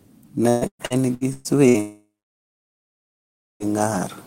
Ne en gi swing ng’ar.